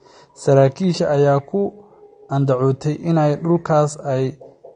Saraakiisha ayaa ku andacoonaya in dhulkaas ay